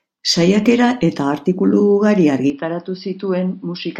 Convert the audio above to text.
Saiakera eta artikulu ugari argitaratu zituen